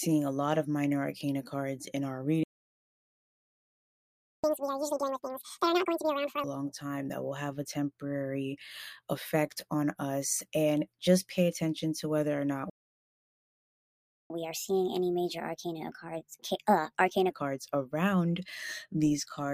seeing a lot of minor arcana cards in our readings we are usually dealing with things that are not going to be around for a long time that will have a temporary effect on us and just pay attention to whether or not we are seeing any major arcana cards uh, arcana cards around these cards